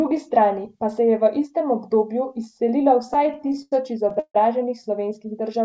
drugi strani pa se je v istem obdobju izselilo vsaj tisoč izobraženih slovenskih